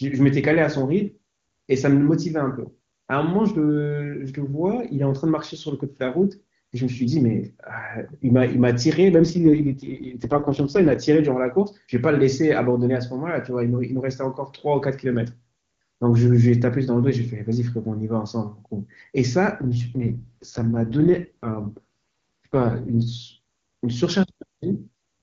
je, je m'étais calé à son rythme et ça me motivait un peu. À un moment, je le, je le vois, il est en train de marcher sur le côté de la route et je me suis dit, mais ah, il m'a, il m'a tiré, même s'il n'était il était pas conscient de ça, il m'a tiré durant la course. Je vais pas le laisser abandonner à ce moment-là, tu vois. Il nous, il nous restait encore 3 ou 4 kilomètres. Donc, je, je lui ai tapé dans le dos et j'ai fait, vas-y, frérot, on y va ensemble. Bon. Et ça, je me suis- mais ça m'a donné un pas, une, une surcharge d'énergie.